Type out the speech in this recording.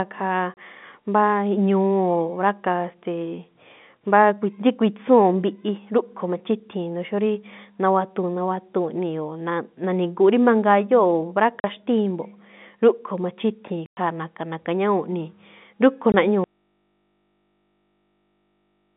khaa mbá ñuu o bráka, ste̱e̱, mbáá tsí kuitsúun o mbiꞌi, rúꞌkho̱ machíthii̱n, jndo xó rí nawatuu̱n, nawatuu̱n ꞌnii̱, o na̱ni̱gu̱u̱ꞌ rí ma̱ngayóo̱ mbráka xtíin mbo̱ꞌ, rúꞌkho̱ machíthii̱n khaa̱, na̱ka̱, na̱ka̱ ñawúu̱n ꞌnii̱, rúꞌkho̱ naꞌñuu̱,